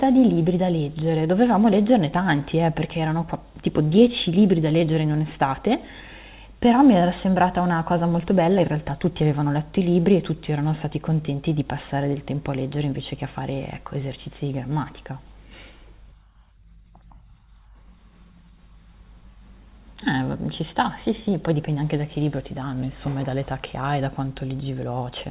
di libri da leggere. Dovevamo leggerne tanti, eh, perché erano qua- tipo 10 libri da leggere in un'estate, però mi era sembrata una cosa molto bella, in realtà tutti avevano letto i libri e tutti erano stati contenti di passare del tempo a leggere invece che a fare, ecco, esercizi di grammatica. Eh, ci sta, sì, sì, poi dipende anche da che libro ti danno, insomma, e dall'età che hai, da quanto leggi veloce.